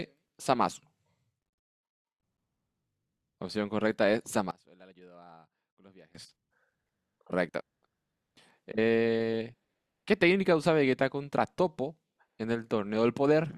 Zamasu. La opción correcta es Zamasu. Él le ayudó a- con los viajes. Correcto. Eh, ¿Qué técnica usa Vegeta contra Topo en el torneo del poder?